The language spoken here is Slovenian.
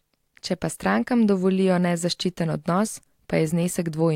Če pa strankam dovolijo nezaščiten odnos, pa je znesek